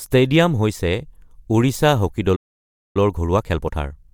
Stadium হৈছে Odisha hockey দলৰ ঘৰুৱা খেলপথাৰ।